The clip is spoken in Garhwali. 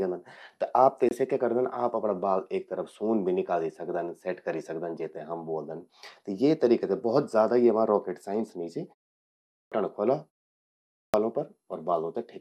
जंदन। त आप तेसे क्या करदन आप अपरा बाल एक तरफ सूंन भी निकाली सकदन, सेट करी सकदन जेते हम ब्लोदन। त ये तरीका से, भौत ज्यादा येमा रॉकेट साइंस नी चि। बटण ख्वोला, बालूं पर अर बालूं ते ठक